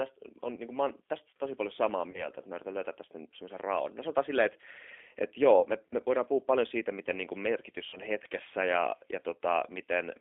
tästä on, niin kuin, mä oon tästä tosi paljon samaa mieltä, että mä yritän löytää tästä niinku semmoisen raon. No sanotaan silleen, että, että joo, me, me voidaan puhua paljon siitä, miten niin kuin merkitys on hetkessä ja, ja tota, miten,